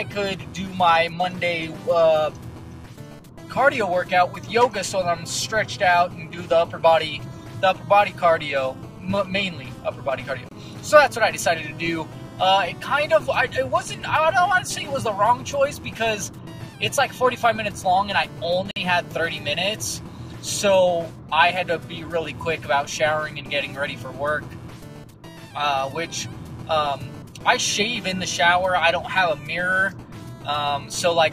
could do my Monday uh, cardio workout with yoga so that I'm stretched out and do the upper body, the upper body cardio, mainly upper body cardio. So that's what I decided to do. Uh, it kind of, I, it wasn't, I don't want to say it was the wrong choice because it's like 45 minutes long and I only had 30 minutes. So I had to be really quick about showering and getting ready for work, uh, which um, I shave in the shower. I don't have a mirror. Um, so like